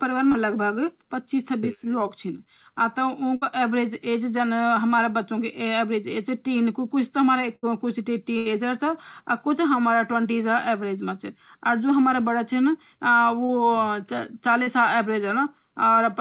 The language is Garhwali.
परिवार माँ लगभग पचीस छबिस लोग चीन और ठोकी एवरेज आगे जन हमारा बच्चो की एवरेज ऐज ची जन कुछ तोह हमारा टीनएज और कुछ हुएमृ ट्वंटीज एवरेज माँ ची और जो हमारा बड़ा चीन वो चालीसा एवरेज और